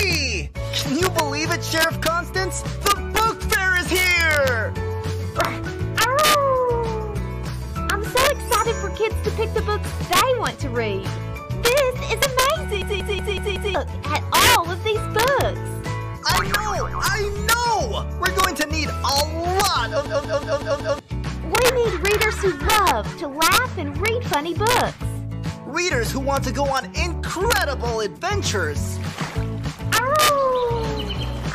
believe it, Sheriff Constance? The book fair is here! oh, I'm so excited for kids to pick the books they want to read. This is amazing! Look at all of these books. I know! I know! We're going to need a lot of We need readers who love to laugh and read funny books. Readers who want to go on incredible adventures.